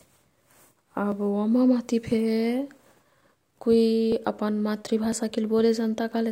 अब ओह्म मह्तीफे कुई अपन मातृभाषा किल बोले जन्ता